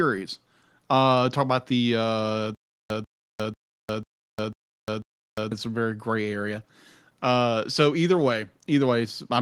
series. Uh, talk about the uh, It's a very gray area. Uh, so either way, either way, I'm